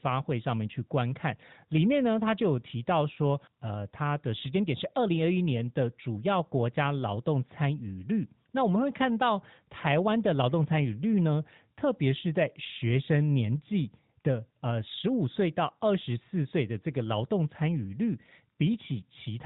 发会上面去观看。里面呢，他就有提到说，呃，他的时间点是二零二一年的主要国家劳动参与率。那我们会看到台湾的劳动参与率呢，特别是在学生年纪的呃十五岁到二十四岁的这个劳动参与率，比起其